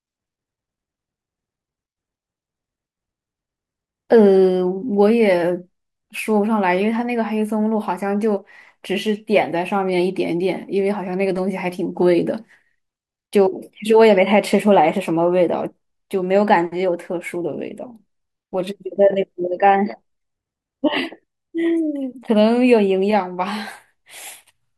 呃，我也说不上来，因为它那个黑松露好像就只是点在上面一点点，因为好像那个东西还挺贵的，就其实我也没太吃出来是什么味道，就没有感觉有特殊的味道。我只觉得那个鹅肝 可能有营养吧。